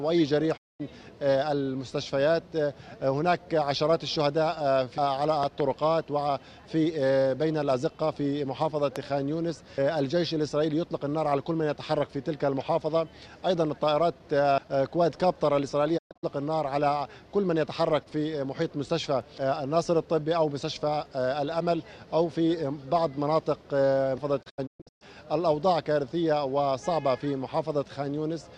أو أي جريح آه، المستشفيات آه، آه، هناك عشرات الشهداء في على الطرقات وفي بين الازقه في محافظه خان يونس الجيش الاسرائيلي يطلق النار على كل من يتحرك في تلك المحافظه ايضا الطائرات كواد كابتر الاسرائيليه تطلق النار على كل من يتحرك في محيط مستشفى الناصر الطبي او مستشفى الامل او في بعض مناطق محافظه خان يونس الاوضاع كارثيه وصعبه في محافظه خان يونس